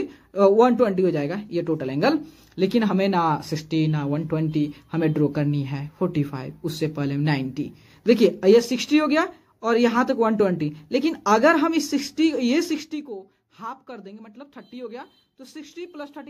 one twenty हो जाएगा ये टोटल एंगल लेकिन हमें ना सिक्सटी ना वन ट्वेंटी हमें ड्रॉ करनी है फोर्टी फाइव उससे पहले नाइनटी देखिए ये सिक्सटी हो गया और यहां तक 120 लेकिन अगर हम इस 60 ये 60 को हाफ कर देंगे मतलब 30 हो गया तो 60 प्लस 30